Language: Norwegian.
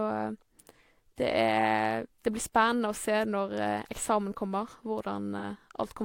Så det er det blir spennende å se når eksamen kommer, hvordan alt kommer